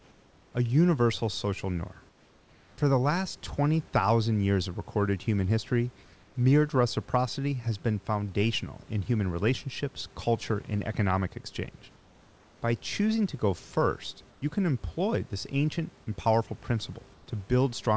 a universal social norm. For the last 20,000 years of recorded human history, mirrored reciprocity has been foundational in human relationships, culture, and economic exchange. By choosing to go first, you can employ this ancient and powerful principle to build stronger